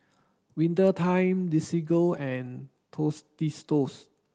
Winter Time Desigual and Tostitos